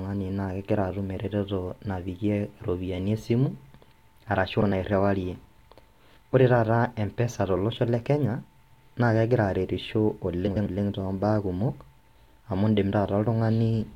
tung'ani naa kegira atum eretoto napikie iropiyiani esimu arashu nairriwarie ore taata mpesa tolosho le kenya naa kegira aretisho oleng oleng tombaa kumok amu indim taata oltung'ani